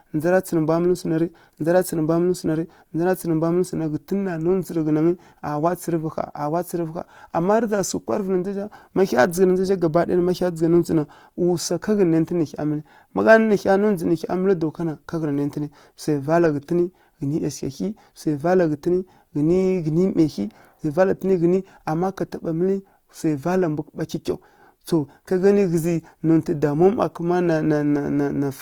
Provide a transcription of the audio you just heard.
ndzara tsú nǝ mbwa mǝlǝ swa na ri, ndzara tsú nǝ mbwa mǝlǝ swa na ri, ndzara tsú nǝ mbwa mǝlǝ swa na ri, ghǝtǝn na ndondzǝ tǝghǝnangǝ a ra tsǝrǝvǝ ƙha, a ra tsǝrǝvǝ ƙha, amma rǝ za sǝghǝ kwarǝvǝ na ndza zǝ za, má hyi dzǝgha gaba ɗaya, má dzǝgha ndzondzǝ na, swa ká ghǝna nantǝnǝ swai vala ghǝtǝnǝ, ghǝtǝnǝ ˈyashigha hyi, swai vala ghǝtǝnǝ, ghǝtǝnǝ mmai hyi, amma ka taɓa mǝlǝ swai vala mbu mba kyikyaw. To ká gani ghǝzǝ, nontǝ damuwa mma, kuma na-na-na-na-na